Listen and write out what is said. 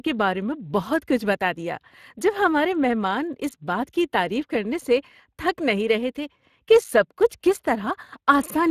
کے بارے میں بہت کچھ بتا دیا جب ہمارے مہمان اس بات کی تعریف کرنے سے تھک نہیں رہے تھے کہ سب کچھ کس طرح آسانی